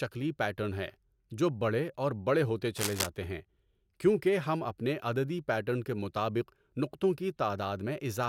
شکلی کا پیٹرن ہے جو بڑے اور بڑے ہوتے چلے جاتے ہیں کیوں کہ ہم اپنے عددی پیٹرن کے مطابق نقطوں کی تعداد میں اضافہ